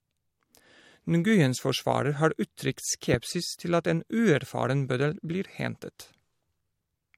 Nguyens forsvarer har uttrykt skepsis til at en uerfaren bøddel blir hentet.